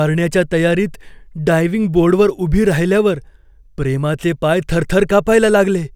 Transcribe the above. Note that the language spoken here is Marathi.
मारण्याच्या तयारीत डायव्हिंग बोर्डवर उभी राहिल्यावर प्रेमाचे पाय थरथर कापायला लागले.